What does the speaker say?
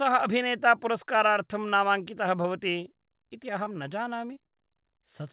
सः अभिनेता पुरस्कारार्थं नामाङ्कितः भवति इति अहं न जानामि। स